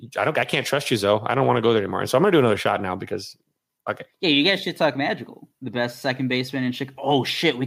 I don't. I can't trust you, Zoe. I don't want to go there anymore. So I'm gonna do another shot now because. Okay. Yeah, you guys should talk Madrigal. The best second baseman in Chicago. Oh shit, we